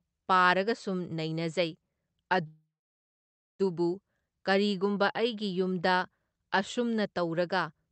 ꯄꯥꯔꯒ ꯁꯨꯝ ꯅꯩꯅꯖꯩ, ꯑꯗꯨꯕꯨ ꯀꯔꯤꯒꯨꯝꯕ ꯑꯩꯒꯤ ꯌꯨꯝꯗ ꯑꯁꯨꯝꯅ ꯇꯧꯔꯒ